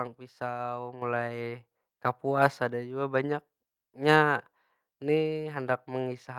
pisau, mulai kapuas ada jua banyak. Nya nih handak mengisah